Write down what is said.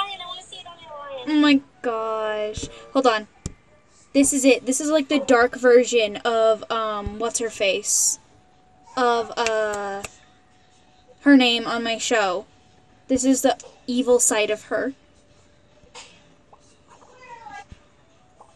lion. Oh my gosh. Hold on. This is it. This is like the dark version of um what's her face? Of uh her name on my show. This is the evil side of her.